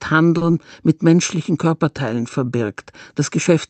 mit menschlichen Körperteilen verbirgt. Das Geschäft